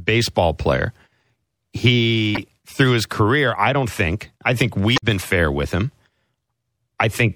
baseball player. He through his career, I don't think. I think we've been fair with him. I think